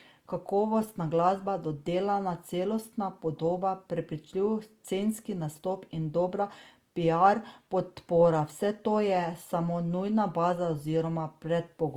Kakovostna glasba, dodelana celostna podoba, prepričljiv scenski nastop in dobra piar podpora, vse to je samo nujna baza oziroma predpogoj.